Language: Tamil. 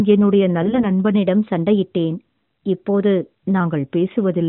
என்னுடைய நல்ல நண்பனிடம் சண்டையிட்டேன், இப்போது நாங்கள் பேசுவதில்லை.